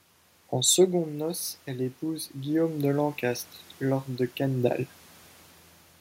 En secondes noces, elle épouse Guillaume de Lancastre, lord de Kendal.